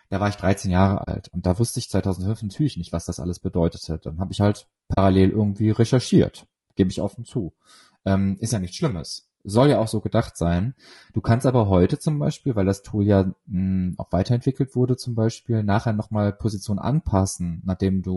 da war ich 13 Jahre alt und da wusste ich 2005 natürlich nicht, was das alles bedeutete. Dann habe ich halt parallel irgendwie recherchiert, gebe ich offen zu. Ähm, ist ja nichts Schlimmes. Soll ja auch so gedacht sein. Du kannst aber heute zum Beispiel, weil das Tool ja mh, hm, auch weiterentwickelt wurde, zum Beispiel nachher nochmal Position anpassen, nachdem